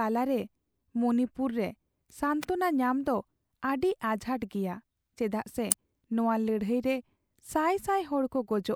ᱛᱟᱞᱟᱨᱮ ᱢᱚᱱᱤᱯᱩᱨ ᱨᱮᱥᱟᱱᱛᱚᱱᱟ ᱧᱟᱢ ᱫᱚ ᱟᱹᱰᱤ ᱟᱡᱷᱟᱴ ᱜᱮᱭᱟ, ᱪᱮᱫᱟᱜ ᱥᱮ ᱱᱚᱶᱟ ᱞᱟᱹᱲᱦᱟᱹᱭ ᱨᱮ ᱥᱟᱭ ᱥᱟᱭ ᱦᱚᱲ ᱠᱚ ᱜᱚᱡᱚᱜᱼᱟ